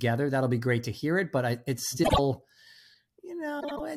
together. That'll be great to hear it, but I, it's still, you know,